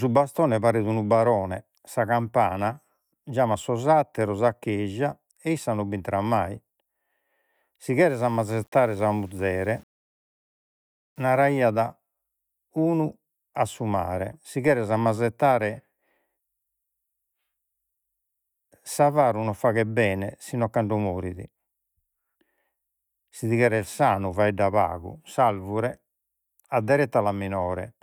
su bastone paret unu barone, sa campana giamat sos atteros a cheja et issa non b’intrat mai. Si cheres ammasettare sa muzere, naraiat unu a su mare, si cheres ammasettare non faghet bene si non cando morit. Si ti cheres sanu, faedda pagu, s’arvure adderettalu a minore